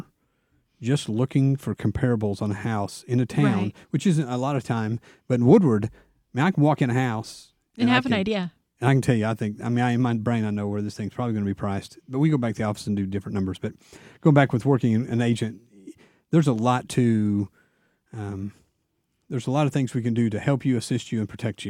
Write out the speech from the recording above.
just looking for comparables on a house in a town, right. which isn't a lot of time. But in Woodward, I mean, I can walk in a house and, and have can, an idea. And I can tell you, I think, I mean, I, in my brain, I know where this thing's probably going to be priced. But we go back to the office and do different numbers. But going back with working an agent, there's a lot to, um, there's a lot of things we can do to help you, assist you, and protect